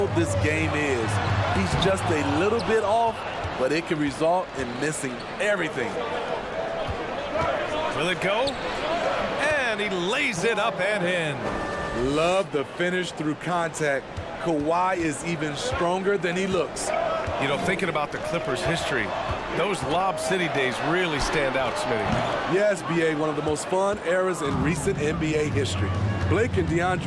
this game is. He's just a little bit off, but it can result in missing everything. Will it go? And he lays it up and in. Love the finish through contact. Kawhi is even stronger than he looks. You know, thinking about the Clippers' history, those Lob City days really stand out, Smitty. Yes, BA, one of the most fun eras in recent NBA history. Blake and DeAndre